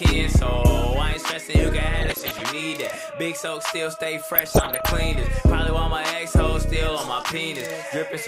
kin, so I blessing, you can have that shit, you need that. Big soak still stay fresh, I'm the cleanest. Probably why my ex hoes still on my penis. Dripping